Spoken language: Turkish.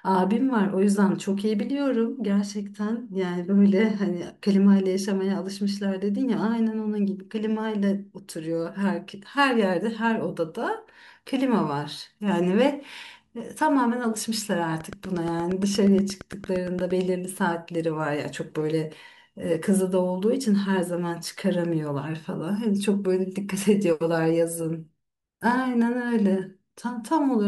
e, abim var. O yüzden çok iyi biliyorum gerçekten. Yani böyle hani klimayla yaşamaya alışmışlar dedin ya aynen onun gibi klimayla oturuyor her her yerde, her odada klima var. Yani ve e, Tamamen alışmışlar artık buna yani dışarıya çıktıklarında belirli saatleri var ya çok böyle e, kızı da olduğu için her zaman çıkaramıyorlar falan. Hani çok böyle dikkat ediyorlar yazın. Aynen öyle. Tam, tam olarak